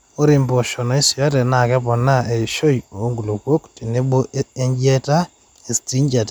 ore impoosho naaisuyate naa keponaa eishoi oo nkulupuok tenebo o ejiati e striga te